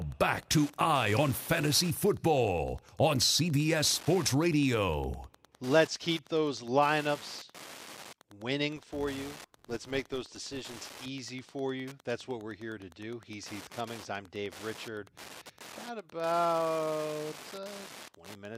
back to Eye on Fantasy Football on CBS Sports Radio. Let's keep those lineups winning for you. Let's make those decisions easy for you. That's what we're here to do. He's Heath Cummings. I'm Dave Richard. Got about uh, 20 minutes